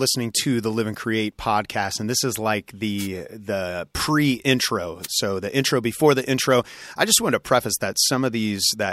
listening to the Live and Create podcast, and this is like the the pre-intro. So the intro before the intro. I just want to preface that some of these that